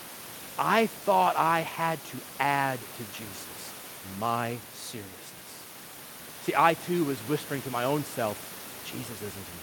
I thought I had to add to Jesus my seriousness. See, I too was whispering to my own self, Jesus isn't